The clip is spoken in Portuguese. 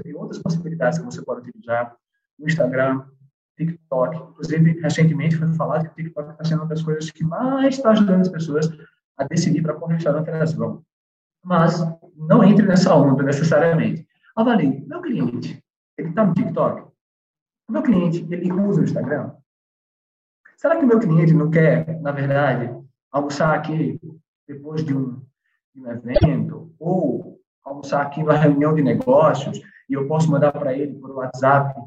tem outras possibilidades que você pode utilizar, o Instagram, TikTok. Inclusive, recentemente foi falado que o TikTok está sendo uma das coisas que mais está ajudando as pessoas a decidir para qual restaurante elas Mas não entre nessa onda necessariamente. Avalie, meu cliente, ele está no TikTok? O meu cliente, ele usa o Instagram? Será que o meu cliente não quer, na verdade, almoçar aqui depois de um, de um evento ou almoçar aqui numa reunião de negócios e eu posso mandar para ele por WhatsApp